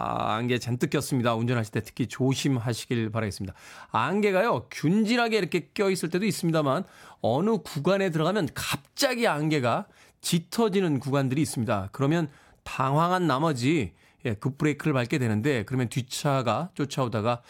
아, 안개 잔뜩 꼈습니다. 운전하실 때 특히 조심하시길 바라겠습니다. 안개가요, 균질하게 이렇게 껴있을 때도 있습니다만, 어느 구간에 들어가면 갑자기 안개가 짙어지는 구간들이 있습니다. 그러면 당황한 나머지 예, 급브레이크를 그 밟게 되는데 그러면 뒷차가 쫓아오다가